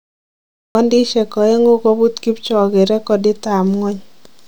sekondisiek ongengu kobuut Eliud Kipchoge regotit an ngweny.